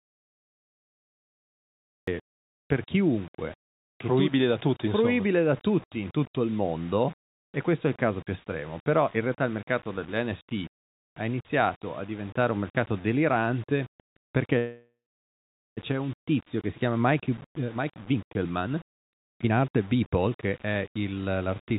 per chiunque. Fruibile tu- da tutti, Fruibile da tutti in tutto il mondo, e questo è il caso più estremo. Però in realtà il mercato dell'NFT ha iniziato a diventare un mercato delirante perché c'è un tizio che si chiama Mike, eh, Mike Winkelmann, in arte Beeple, che è il, l'artista